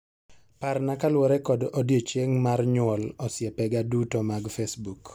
Parna kaluwore kod odiechieng' mar nyuol osiepega duto mag facebook.